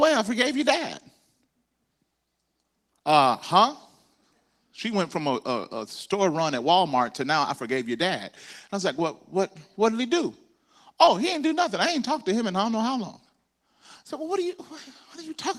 way, I forgave your dad. Uh, huh? She went from a, a, a, store run at Walmart to now I forgave your dad. And I was like, What what what did he do? Oh, he didn't do nothing. I ain't talked to him in I don't know how long. I said, Well, what are you what, what are you talking